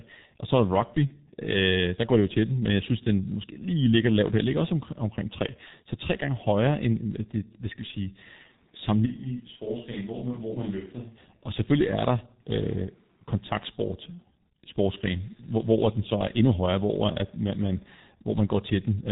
Og så er der rugby, øh, der går det jo til den, men jeg synes, den måske lige ligger lavt her, ligger også omkring, omkring 3. Så tre gange højere end øh, det, hvad skal vi sige, sammenlignelige sportsgren, hvor man, hvor man løfter. Og selvfølgelig er der øh, kontaktsport, sportsgren, hvor, hvor den så er endnu højere, hvor at man, man, hvor man går til den.